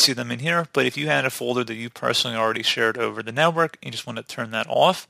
see them in here, but if you had a folder that you personally already shared over the network and you just want to turn that off,